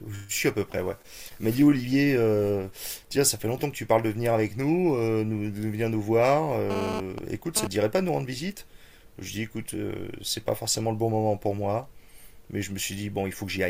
je suis à peu près ouais. Elle m'a dit Olivier, euh, tiens ça fait longtemps que tu parles de venir avec nous, euh, nous de venir nous voir. Euh, écoute, ça te dirait pas de nous rendre visite? Je dis, écoute, euh, c'est pas forcément le bon moment pour moi, mais je me suis dit, bon, il faut que j'y aille.